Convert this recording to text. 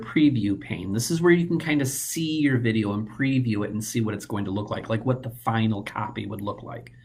preview pane. This is where you can kind of see your video and preview it and see what it's going to look like, like what the final copy would look like.